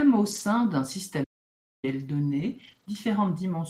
au sein d'un système sensoriel donné différentes dimensions